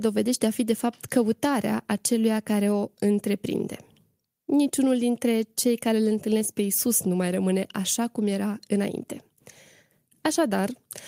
dovedește a fi de fapt căutarea aceluia care o întreprinde. Niciunul dintre cei care îl întâlnesc pe Isus nu mai rămâne așa cum era înainte. Așadar,